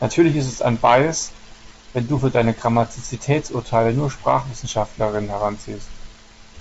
Natürlich ist es ein Bias, wenn du für deine Grammatizitätsurteile nur SprachwissenschaftlerInnen heranziehst.